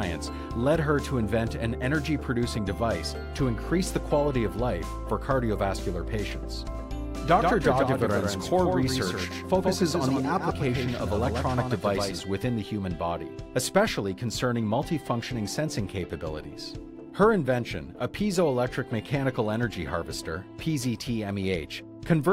science led her to invent an energy producing device to increase the quality of life for cardiovascular patients. Dr. Dağdeviren's core research focuses on the application of electronic devices within the human body, especially concerning multifunctioning sensing capabilities. Her invention, a piezoelectric mechanical energy harvester, PZTMEH, converts